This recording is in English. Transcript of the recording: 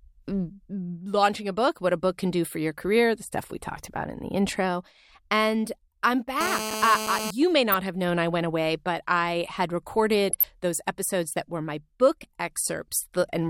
launching a book, what a book can do for your career, the stuff we talked about in the intro. And I'm back. Uh, uh you may not have known I went away, but I had recorded those episodes that were my book excerpts and